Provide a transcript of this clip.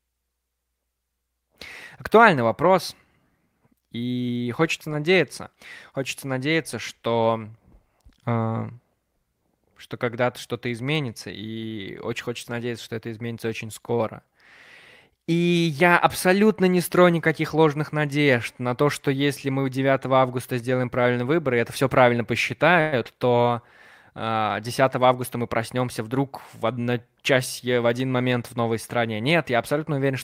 Актуальный вопрос. И хочется надеяться. Хочется надеяться, что, э, что когда-то что-то изменится. И очень хочется надеяться, что это изменится очень скоро. И я абсолютно не строю никаких ложных надежд на то, что если мы 9 августа сделаем правильный выбор, и это все правильно посчитают, то 10 а, августа мы проснемся вдруг в одночасье в один момент в новой стране. Нет, я абсолютно уверен,